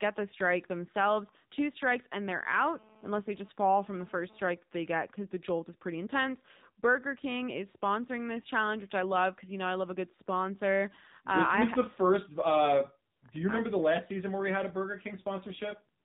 get the strike themselves. Two strikes and they're out, unless they just fall from the first strike that they get because the jolt is pretty intense. Burger King is sponsoring this challenge, which I love because, you know, I love a good sponsor. Uh, this was I, the first. Uh, do you uh, remember the last season where we had a Burger King sponsorship?